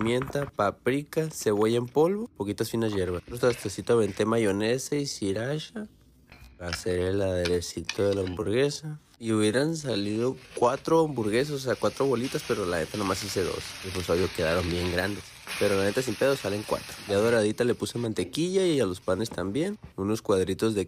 pimienta, paprika, cebolla en polvo, poquitas finas hierbas. Otro trastecito aventé mayonesa y sriracha. para hacer el aderecito de la hamburguesa. Y hubieran salido cuatro hamburguesas, o sea, cuatro bolitas, pero la neta nomás hice dos. Los pues quedaron bien grandes. Pero la neta sin pedo salen cuatro. Ya doradita le puse mantequilla y a los panes también. Unos cuadritos de